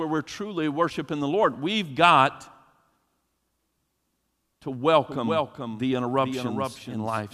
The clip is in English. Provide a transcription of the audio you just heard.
where we're truly worshiping the Lord, we've got to welcome the interruptions in life